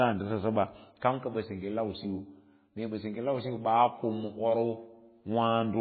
ndaa saba kam ka ba sengge lausiyo, mee segge lausiyo baa koma oro waado